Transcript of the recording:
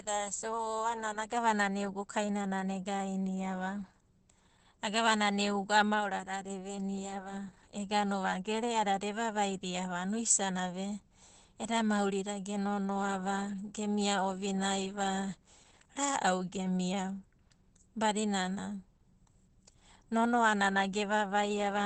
eda isa o a'ana agavanana eogu kainana na e gainrava, agavanana eogu a'a maorada evenidiava gere'adada e vavaidiava a'ana oisanava e, eda maurida ge nonoa va, gemia ovinai va, ra'au gemiava badinana nonoa nana geva,